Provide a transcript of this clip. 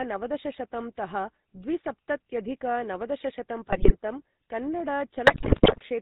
नवदशशतं तः द्विसप्तत्यधिक नवदशशतं पर्यन्तं कन्नड चलच्चित्रक्षेत्रं